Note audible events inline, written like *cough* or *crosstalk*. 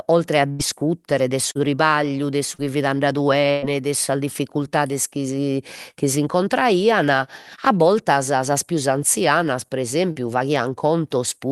oltre a discutere de su tribagliu, de su chi fit andadu 'ene, de sas difficultades chi si *hesitation* chi s'incontraian, a boltas sas pius anzianas pre esempiu faghian contos puru